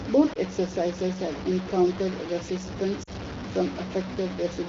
both exercises have encountered resistance from affected residents